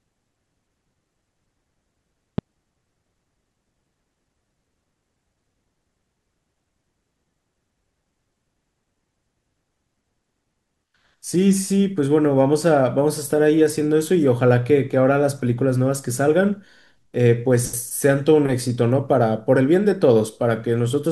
Sí, sí, pues bueno, vamos a, vamos a estar ahí haciendo eso y ojalá que, que ahora las películas nuevas que salgan, eh, pues sean todo un éxito, ¿no? Para, por el bien de todos, para que nosotros